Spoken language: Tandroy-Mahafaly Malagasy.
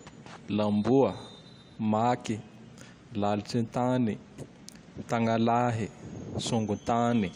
lamboa, maky, lalitry an-tany, tagnalahy, songotany.